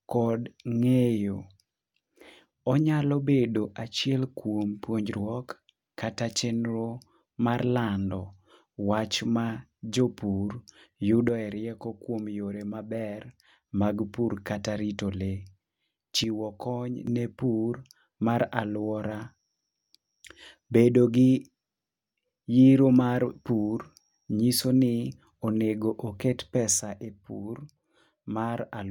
kod ng'eyo: onyalo bedo achiel kuom puonjruok kata chenro mar lando wach ma jopur yudoe rieko kuom yore maber mag pur kata rito le. Chiwo kony ne pur mar alwora: bedo gi yiro mar pur nyiso ni onego oket pesa e pur mar